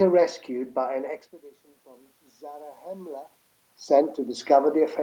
rescued by an expedition from Zarahemla sent to discover their